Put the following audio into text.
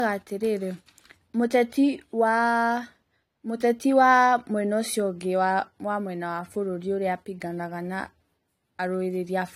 atĩrĩrĩ, mũteti wa , mũteti wa mwena ũcio ũngĩ wa mwena wa bũrũri ũrĩa abinganaga na arũĩrĩri a